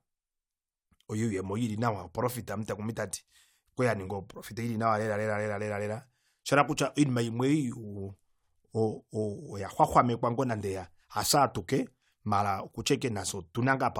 oyuuyemo ili nawa oprofit omutakumi tati. okwali yaninga o profit ili nawa lelalela lela osha yela kutya oinima imwe ei oya xwaxwamekwa ngoo nande hafye atuke maala okutya aishike nafye otuna ngoo apa